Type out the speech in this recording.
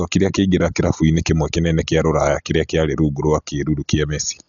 acokire akĩingĩra kirabu-inĩ kĩmwe kĩnene kĩa rũraya kĩrĩa kĩarĩ rungu rwa kĩĩruru kĩa Messi.